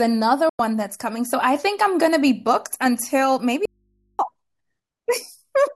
another one that's coming. So I think I'm gonna be booked until maybe